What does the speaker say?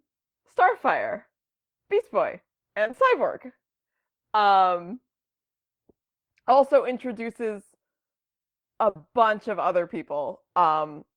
Starfire, Beast Boy, and Cyborg. Um, also introduces a bunch of other people. Um,